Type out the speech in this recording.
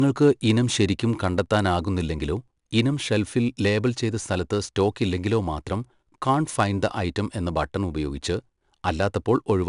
നിങ്ങൾക്ക് ഇനം ശരിക്കും കണ്ടെത്താനാകുന്നില്ലെങ്കിലോ ഇനം ഷെൽഫിൽ ലേബൽ ചെയ്ത സ്ഥലത്ത് സ്റ്റോക്കില്ലെങ്കിലോ മാത്രം കാൺട് ഫൈൻഡ് ദ ഐറ്റം എന്ന ബട്ടൺ ഉപയോഗിച്ച് അല്ലാത്തപ്പോൾ